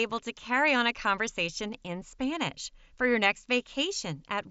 able to carry on a conversation in Spanish for your next vacation, at